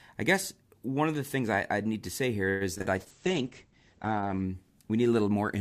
I guess one of the things I, I need to say here is that I think um, we need a little more